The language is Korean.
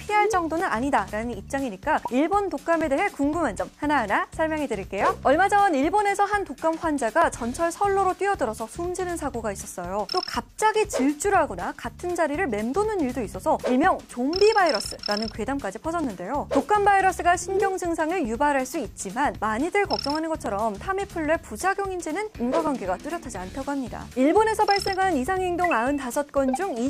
피할 정도는 아니다라는 입장이니까 일본 독감에 대해 궁금한 점 하나하나 설명해 드릴게요. 얼마 전 일본에서 한 독감 환자가 전철 선로로 뛰어들어서 숨지는 사고가 있었어요. 또 갑자기 질주를 하거나 같은 자리를 맴도는 일도 있어서 일명 좀비 바이러스라는 괴담까지 퍼졌는데요. 독감 바이러스가 신경 증상을 유발할 수 있지만 많이들 걱정하는 발하는 것처럼 타미플루의 부작용인지는 인과관계가 뚜렷하지 않다고 합니다. 일본에서 발생한 이상행동 95건 중